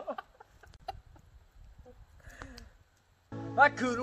I could